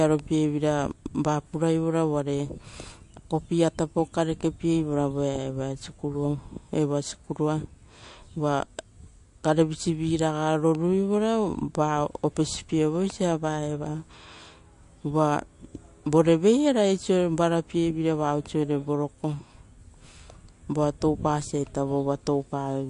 vearopiera ra puraivora uvare kopia tapo karekepie ivora voa evoea skul evoa skurua. Uva garevisiviraga roruivora ra opesipie ovoisa ra eva, uva voreveiera esore vavoiso raravipievira vavoisore boroko voa toupasaita vo uva toupaveveira